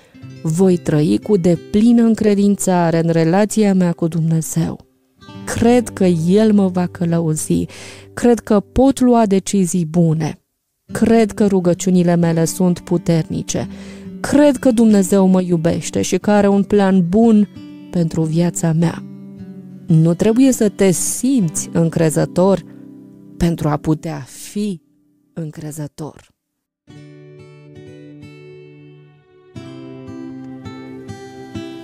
voi trăi cu deplină încredințare în relația mea cu Dumnezeu. Cred că El mă va călăuzi, cred că pot lua decizii bune, cred că rugăciunile mele sunt puternice, cred că Dumnezeu mă iubește și că are un plan bun pentru viața mea. Nu trebuie să te simți încrezător pentru a putea fi încrezător.